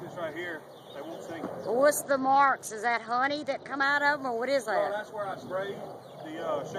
this right here, they won't sing it. What's the marks? Is that honey that come out of them, or what is that? Well, that's where I spray the uh, sugar